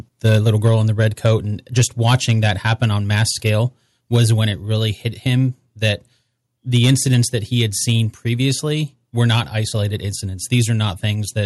the little girl in the red coat and just watching that happen on mass scale was when it really hit him that the incidents that he had seen previously were not isolated incidents. These are not things that